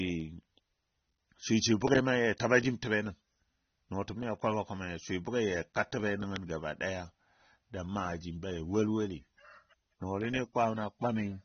swɨ bʊgemɔ ya ja taba jim təbe nən, nɔɔtəmni a kwamakwamai swɨ bʊge ya ja ka təbe nəngən gaba ɗaya da maa jim ba ya walwali nɔɔlini kwanɔ kwamɨ